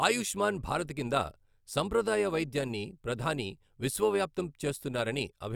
ఆయుష్మాన్ భారత్ కిందసంప్రదాయ వైద్యాన్ని ప్రధాని విశ్వవ్యాప్తం చేస్తున్నారని